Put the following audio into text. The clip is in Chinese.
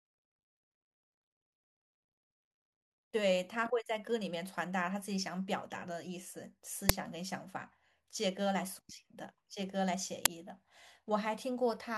对，他会在歌里面传达他自己想表达的意思、思想跟想法，借歌来抒情的，借歌来写意的。我还听过他